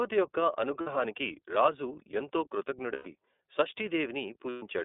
యొక్క అనుగ్రహానికి రాజు ఎంతో కృతజ్ఞుడై, షష్ఠీ దేవిని పూజించాడు.